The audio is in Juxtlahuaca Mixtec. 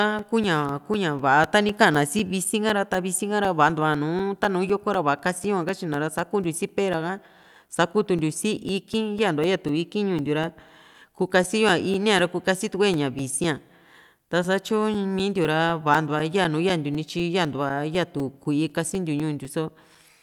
kuña kuña va´a tani ka´an na sii visi´n ka ra ta visi´n ka´ra va´a ntua nu tanu yoko ra va´a kasiyo a katyina ra sa kuntiu si pera ka sakutukuntiu iki´n yantua yaatu iki´n ñuu ntiu ra ku kasi yo inia ra kuu kasitukue ña visíaa ta satyo miintiu ra va´a ntua ya nùù yantiu ni tyi yantuva yatu kui´i kasintiu ñuu ntiu só